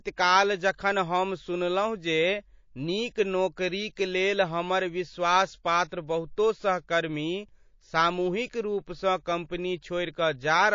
काल जखन हम सुनलहुँ जे नीक नोकरीक लेल हमर विश्वासपात्र बहुतो सहकर्मी सामूहिक रूपसँ कम्पनी छोड़ि कऽ जा